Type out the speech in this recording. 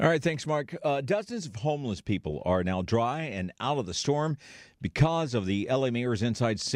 All right, thanks, Mark. Uh, dozens of homeless people are now dry and out of the storm because of the LA Mayor's Inside